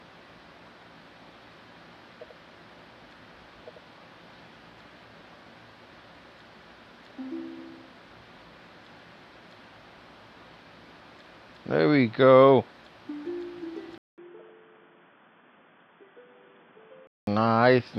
There we go. Nice,